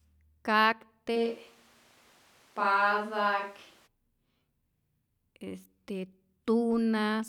kakte, pata'k, este tunas,